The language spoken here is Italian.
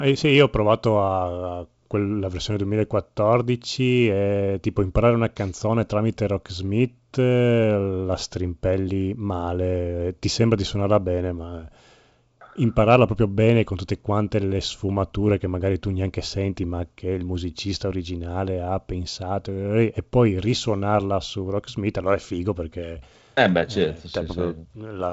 eh, sì, io ho provato a, a quella versione 2014 è tipo imparare una canzone tramite Rock Smith, eh, la strimpelli male, ti sembra di suonarla bene, ma impararla proprio bene con tutte quante le sfumature che magari tu neanche senti, ma che il musicista originale ha pensato, e poi risuonarla su Rock Smith, allora è figo perché eh beh, eh, certo, eh, sì, sì. La,